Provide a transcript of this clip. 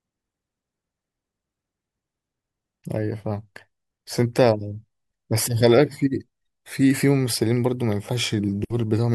إيه. ايوه فاهم بس انت بس خلي بالك في في في ممثلين برضو ما ينفعش الدور بتاعهم